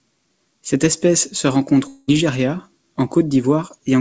Cette espèce se rencontre Nigeria, en Côte d'Ivoire et en